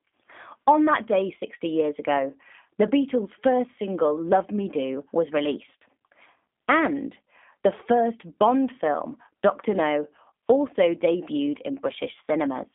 On that day 60 years ago, the Beatles' first single, Love Me Do, was released. And the first Bond film, Dr. No, also debuted in British cinemas.